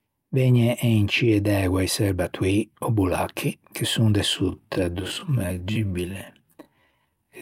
vëgnan encî d'ægua i serbatoî ò bollacchi che son de sotta do sommergibile e